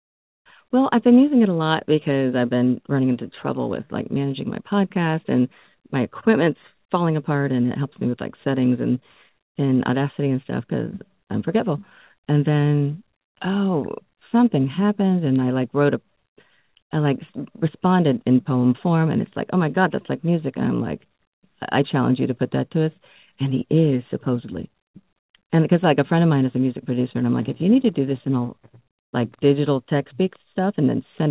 well, I've been using it a lot because I've been running into trouble with like managing my podcast and my equipment's falling apart, and it helps me with like settings and and Audacity and stuff because I'm forgetful. And then, oh, something happened, and I like wrote a I like s- responded in poem form, and it's like, oh my God, that's like music. And I'm like, I challenge you to put that to us. And he is supposedly. And because like a friend of mine is a music producer, and I'm like, if you need to do this in all like digital tech speak stuff and then send